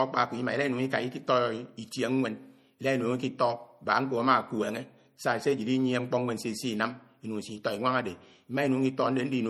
akpa 'ko ima ela inung ika ikito itie ñwén, ila inung ikito báak ankho ámá kwenghe sa se'jid idi inyièhẽ ñkpo ñwen sisi inam iñúng isito iñwáñg adé. Ima inung ito adé, adẽ